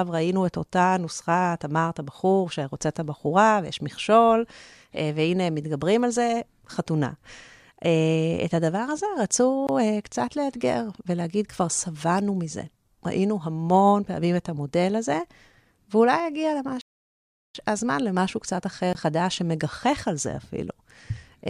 ראינו את אותה נוסחה, את אמרת הבחור שרוצה את הבחורה ויש מכשול, והנה הם מתגברים על זה, חתונה. אה, את הדבר הזה רצו אה, קצת לאתגר ולהגיד, כבר שבענו מזה. ראינו המון פעמים את המודל הזה, ואולי יגיע למש... הזמן למשהו קצת אחר, חדש, שמגחך על זה אפילו. אה,